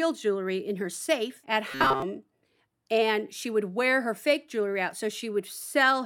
jewelry in her safe at home and she would wear her fake jewelry out. So she would sell